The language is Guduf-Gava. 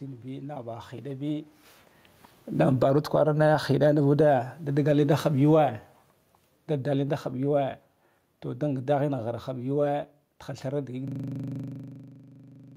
tsinbi na h bah. Hidabi da vudarut kwara hiɗa nuvuda digal da ghub yuve da dalin da hab yuwa to do ngogdaghin ghir hiɓa yuwa tihu ka thira digit